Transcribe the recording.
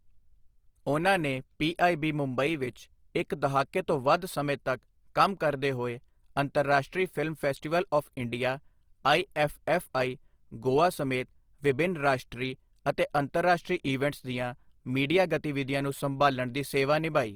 ਉਨ੍ਹਾਂ ਨੇ ਪੀਆਈਬੀ ਮੁੰਬਈ ਵਿੱਚ ਇੱਕ ਦਹਾਕੇ ਤੋਂ ਵੱਧ ਸਮੇਂ ਤੱਕ ਕੰਮ ਕਰਦੇ ਹੋਏ ਅੰਤਰਰਾਸ਼ਟਰੀ film festival of India IFFI, Goa ਸਮੇਤ ਵਿਭਿੰਨ ਰਾਸ਼ਟਰੀ ਅਤੇ ਅੰਤਰਰਾਸ਼ਟਰੀ ਈਵੈਂਟਸ ਦੀਆਂ ਮੀਡੀਆ ਗਤੀਵਿਧੀਆਂ ਨੂੰ ਸੰਭਾਲ਼ਣ ਦੀ ਸੇਵਾ ਨਿਭਾਈ।